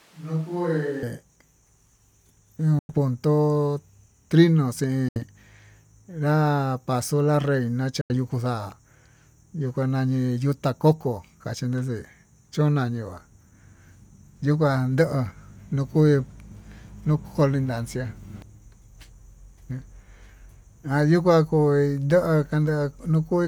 nuu kué ño'o puntó trino xen nra paso la reyna chayo'ó yukuxa'a, yukua ñani yuu kua koko achinexnde chón nunaió yuu nguan ndó nuu koí nuu colintancia ayikuan kuí yo'o kondá nuu koi